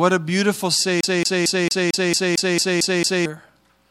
What a beautiful Savior